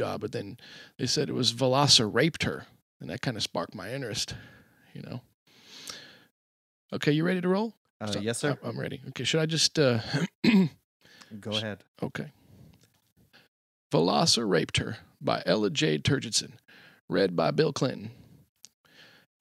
job, but then they said it was Velasa raped her, and that kind of sparked my interest, you know. Okay, you ready to roll? Uh, so, yes, sir. I, am ready. Okay, should I just uh, go ahead? Okay. Velasa raped her by Ella Jade Turgidson, read by Bill Clinton.